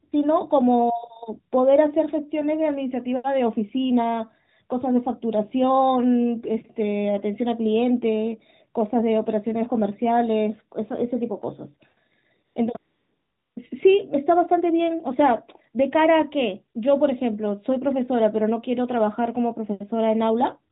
sino como poder hacer gestiones de administrativa de oficina, cosas de facturación, este, atención al cliente, cosas de operaciones comerciales, eso- ese tipo de cosas. Entonces, sí, está bastante bien. O sea, de cara a que yo, por ejemplo, soy profesora, pero no quiero trabajar como profesora en aula,